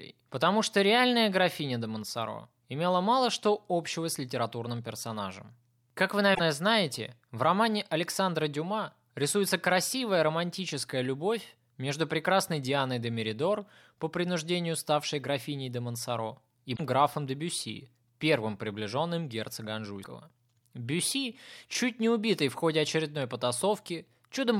потому что реальная графиня де Монсоро имела мало что общего с литературным персонажем. Как вы, наверное, знаете, в романе Александра Дюма рисуется красивая романтическая любовь между прекрасной Дианой де Меридор, по принуждению ставшей графиней де Монсоро, и графом де Бюсси, первым приближенным герцога Анжуйского – Бюси, чуть не убитый в ходе очередной потасовки, чудом